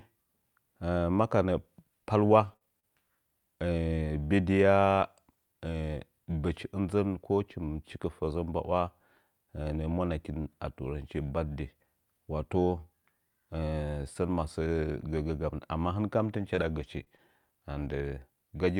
makə nə'ə palwa bi diya bəchi lnzən ko hɨchuu dikə ke fəzə mbawa nə'ə mwanakin di turanchi badday wah to sən masə gəgə gamɨn anna hɨnɨ kam tɨn chaɗa gəchi nggam ndɨ gagi